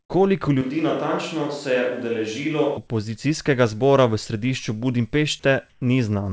Koliko ljudi natančno se je udeležilo opozicijskega zbora v središču Budimpešte, ni znano.